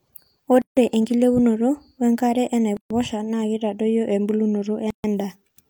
ore enkilepunoto we enkare enaiposha naa keitadoyo embulata endaa